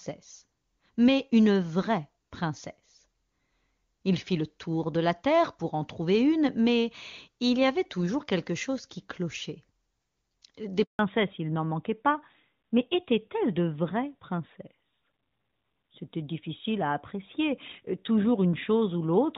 princesse, mais une vraie princesse. Il fit le tour de la terre pour en trouver une, mais il y avait toujours quelque chose qui clochait. Des princesses il n'en manquait pas, mais étaient-elles de vraies princesses c'était difficile à apprécier, euh, toujours une chose ou l'autre